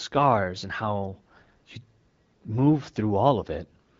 scars and how move through all of it